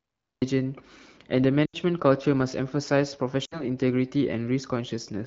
vigilant and the management culture must emphasise professional integrity and risk consciousness